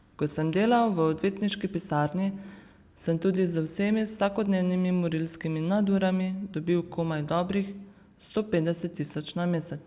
Ko sem delal v odvetniški pisarni, sem tudi z vsemi vsakodnevnimi morilskimi nadurami dobil komaj dobrih sto petdeset tisoč na mesec.